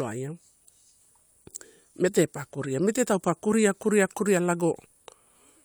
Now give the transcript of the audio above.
Mete pa kuria, mete taupe turia, kuria, kuria lago